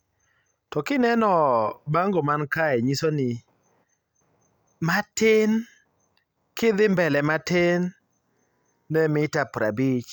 to kineno bango man kae nyiso nmi matin kidhi mbele matin ne mita piero abich